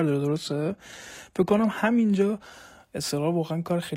داره درسته فکر کنم همینجا استقلال واقعا کار خیلی